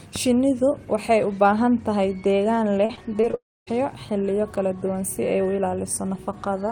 Shinnidu waxay u baahan tahay deegaan leh dhir ubaxyo xilliyo kala duwan si ay u ilaaliso nafaqada.